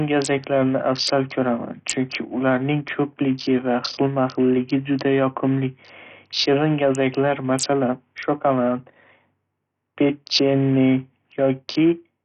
gazaklarni afzal ko'raman, chunki ularning ko'pligi va xilma-xilligi juda yoqimli. Shirin gazaklar, masalan, shokolad, pechene yoki